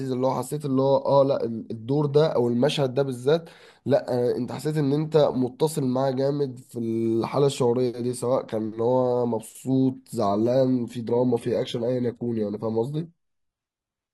اللي هو حسيت اللي هو اه لا ال- الدور ده او المشهد ده بالذات لا آه، انت حسيت ان انت متصل معاه جامد في الحاله الشعوريه دي سواء كان هو مبسوط زعلان في دراما في اكشن ايا يكون يعني فاهم قصدي؟